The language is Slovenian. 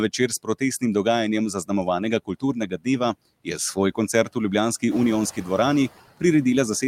večer s protestnim dogajanjem zaznamovanega kulturnega dneva je svoj koncert v ljubljanski unionski dvorani priredila zasedba